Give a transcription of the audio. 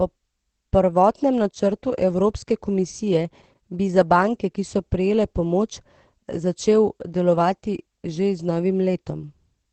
Po prvotnem načrtu evropske komisije bi za banke, ki so prejele pomoč, začel delovati že z novim letom.